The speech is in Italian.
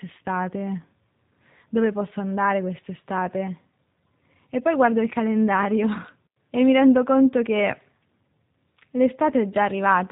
quest'estate? Dove posso andare quest'estate? E poi guardo il calendario e mi rendo conto che L'estate è già arrivata,